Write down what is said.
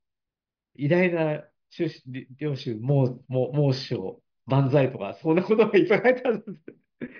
偉大な宗主領主、もう、もう、もう師匠、万歳とか、そんなことがいっぱい書いてあるんです。